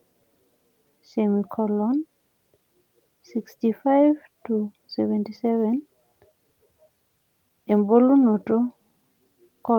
ntapuka:65-77 ebulunoto: